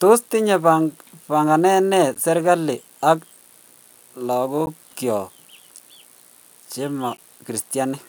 Tos tinye panganet ne serikalit ag logokiok chemo kristianik.